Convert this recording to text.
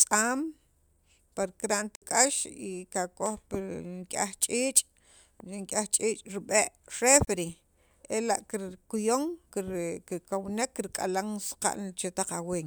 atz'aam par kirb'ant k'ax y kakoj pi nik'yaj chiich' nik'yaj ch'iich' rib'e' refri ela' kir kirkuyon kikawnwk kirk'alan saqa'n chetaq aween.